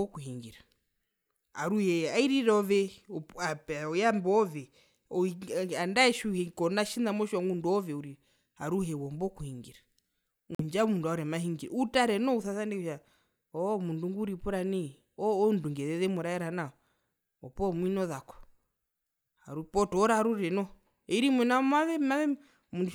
okuhungira aruhe airire ove ape oyamba oove nandarire kona tjina motjiwa ngunda oove uriri aruhe womba okuhungira utare noho usasaneke kutja oo omundu ngwi uripura nai oo oo ozondungeze ze zemuraera nao, opuwo otoora ozako oirimwe